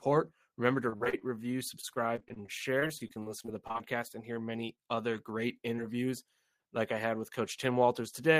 support. Remember to rate, review, subscribe, and share so you can listen to the podcast and hear many other great interviews like I had with Coach Tim Walters today,